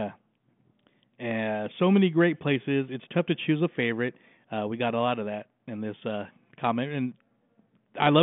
Uh, so many great places. It's tough to choose a favorite. Uh, we got a lot of that in this uh, comment, and I love